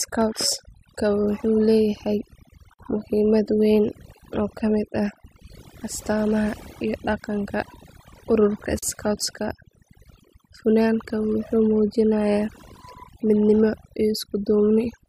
scouts-ka wuxuu leeyahay muhiimad weyn oo ka mid ah astaamaha iyo dhaqanka ururka scouts-ka funaanku wuxuu muujinayaa midnimo iyo isku duubni